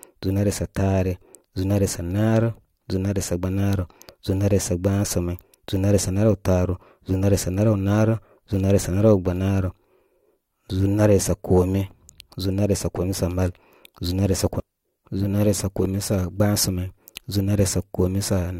ʒùu̍ nare sa taare ʒùu̍ nare sa naarək, ʒùu̍ nare sa gba naarə, ʒùu̍ nare sa gba samay, ʒùú nare sa naraw taaru, ʒúú nare sa naraw naarək, ʒùù nare sa naraw gbanaarə, ʒùu̍ nare sa kome. Zu̍u̍ nare sa kome sam al. Sa mal, ʒùu̇ nare sa, ʒùu̍ nare sa kome sa gba samay, ʒūú nare sa kome sa gbasamay,